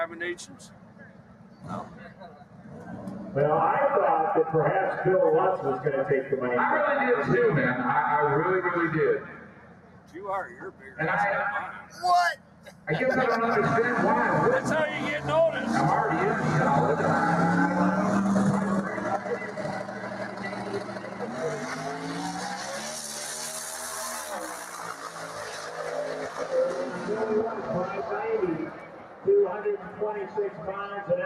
combinations? No. Well, I thought that perhaps Bill Lutz was going to take the money. I really did too, man. I, I really, really did. You are. You're bigger. And I, what? I guess I don't understand why. That's how you get known. 226 miles an